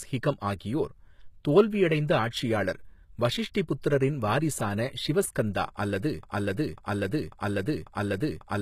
ஹிகம் ஆகியோர் தோல்வியடைந்த ஆட்சியாளர் வஷிஷ்டிபுத்திரரின் வாரிசான ஷிவஸ்கந்தா அல்லது